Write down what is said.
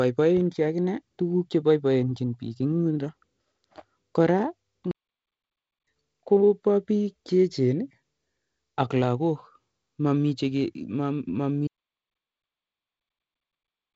cheboiboinchin biik kouu ng olindok koraa koboo biik che ejen ak